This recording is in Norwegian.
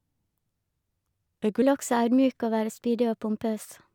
Eg vil også audmjuke og vere spydig og pompøs.